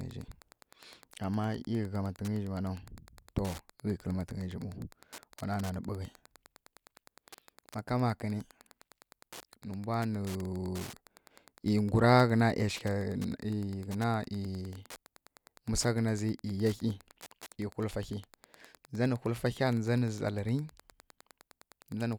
ama e ghana matǝngyiji mana to ghi kǝlǝ matǝngyiji mau wana nanǝ ɓughi ma ka makǝni nǝmbwa nǝ e ngwura ghǝna ˈyashǝghaɦi mǝsaghǝnazi e yeɦi e whulfa ɦi ndza nǝ whulfa ɦya ndza nǝ zaliri ndza nǝ